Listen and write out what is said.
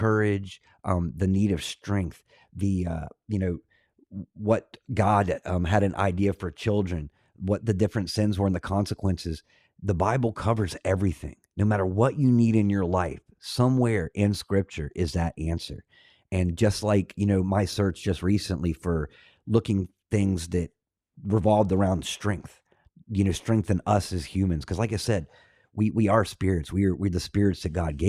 courage, um, the need of strength, the, uh, you know, what God um, had an idea for children, what the different sins were and the consequences. The Bible covers everything. No matter what you need in your life, somewhere in Scripture is that answer. And just like, you know, my search just recently for looking things that revolved around strength, you know, strengthen us as humans. Because, like I said, we we are spirits. We are we're the spirits that God gave